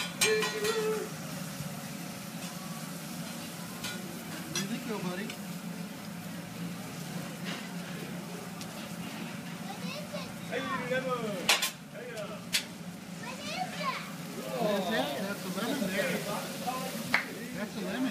buddy. Hey, remember. Hey, uh. What is that? Oh, that's a lemon there a lemon.